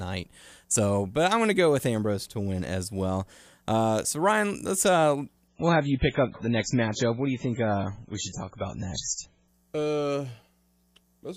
night. So, but I'm going to go with Ambrose to win as well. Uh, so Ryan, let's uh, we'll have you pick up the next matchup. What do you think uh, we should talk about next? Uh, let's